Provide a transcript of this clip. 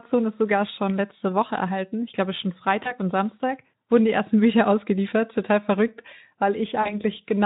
Amazon es sogar schon letzte Woche erhalten. Ich glaube schon Freitag und Samstag wurden die ersten Bücher ausgeliefert. Total verrückt, weil ich eigentlich genau